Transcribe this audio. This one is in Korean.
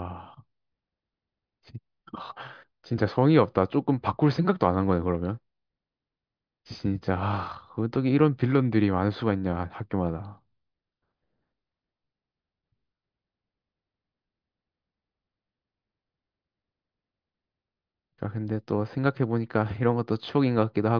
진- 진짜 성의 없다. 조금 바꿀 생각도 안 한 거네, 그러면. 진짜, 아, 어떻게 이런 빌런들이 많을 수가 있냐, 학교마다. 아, 근데 또 생각해보니까 이런 것도 추억인 것 같기도